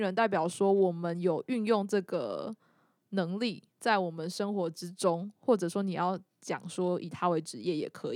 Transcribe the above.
人代表说，我们有运用这个能力在我们生活之中，或者说你要讲说以他为职业也可